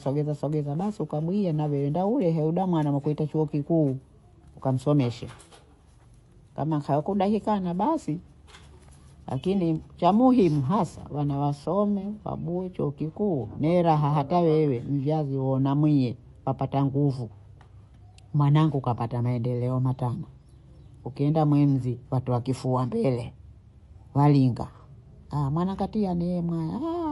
kusogezasogeza basi ukamwiya nawe enda ulehe heda mwana akaita chuo kikuu ukamsomeshe, kama haukudakikana basi akini cha muhimu hasa wana wasome wabuhe chuo kikuu, nebaha hata wewe mzazi waona mwenye wapata nguvu mwanangu kapata maendeleo matana, ukienda mwe mzi watoa kifua mbele, waringa, mwana katia nemwa